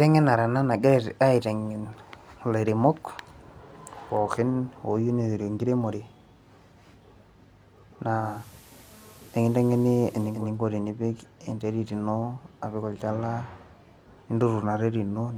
Enkitengenare ena nagirae aiteng'en ilairemok ooyieu niteru enkiremore, naa ekintengeni eninko tenipik enterit ino apik olchala, ninturur ina terit ino,